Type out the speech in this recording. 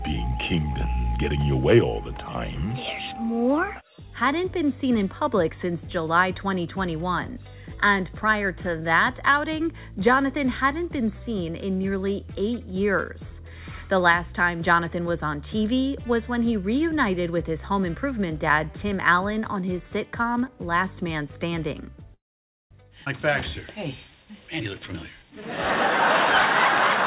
being king than getting you away all the time. There's more? Hadn't been seen in public since July 2021. And prior to that outing, Jonathan hadn't been seen in nearly eight years. The last time Jonathan was on TV was when he reunited with his home improvement dad, Tim Allen, on his sitcom Last Man Standing. Mike Baxter. Hey. Man, you look familiar.